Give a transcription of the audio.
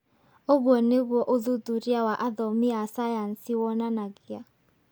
Ũguo nĩguo ũthuthuria wa athomi a sayansi wonanagia.